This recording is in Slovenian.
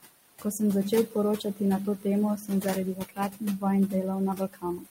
Ko sem začel poročati na to temo, sem zaradi takratnih vojn delal na Balkanu.